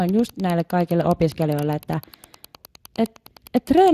just näille kaikille opiskelijoille, että et, et treenatkaa